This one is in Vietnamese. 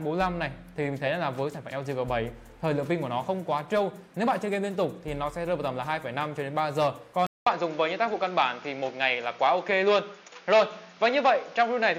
845 này thì mình thấy là với sản phẩm LG G7 thời lượng pin của nó không quá trâu nếu bạn chơi game liên tục thì nó sẽ rơi vào tầm là 2,5 cho đến 3 giờ còn nếu bạn dùng với những tác vụ căn bản thì một ngày là quá ok luôn rồi và như vậy trong video này thì